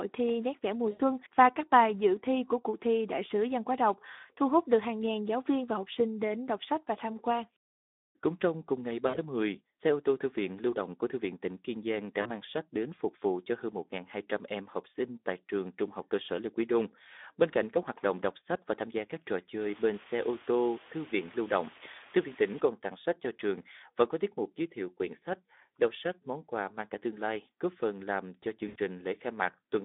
thi Nét vẽ mùa xuân và các bài dự thi của cuộc thi Đại sứ Văn Quá Đọc, thu hút được hàng ngàn giáo viên và học sinh đến đọc sách và tham quan. Cũng trong cùng ngày 3 tháng 10, xe ô tô thư viện lưu động của Thư viện tỉnh Kiên Giang đã mang sách đến phục vụ cho hơn 1.200 em học sinh tại trường Trung học cơ sở Lê Quý Đôn. Bên cạnh các hoạt động đọc sách và tham gia các trò chơi bên xe ô tô Thư viện lưu động, Thư viện tỉnh còn tặng sách cho trường và có tiết mục giới thiệu quyển sách, đọc sách món quà mang cả tương lai, góp phần làm cho chương trình lễ khai mạc tuần